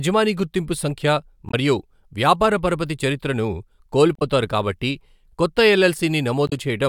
యజమాని గుర్తింపు సంఖ్య మరియు వ్యాపార పరపతి చరిత్రను కోల్పోతారు కాబట్టి కొత్త ఎల్ఎల్సిని నమోదు చేయడం